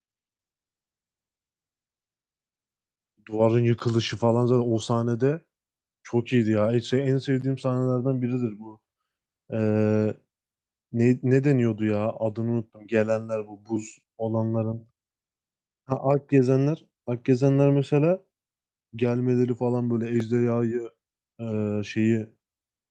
Duvarın yıkılışı falan zaten o sahnede Çok iyiydi ya. E, Şey, en sevdiğim sahnelerden biridir bu. Ee, ne, ne deniyordu ya? Adını unuttum. Gelenler bu buz olanların. Ha, Alp gezenler. Alp gezenler mesela gelmeleri falan böyle ejderhayı e, şeyi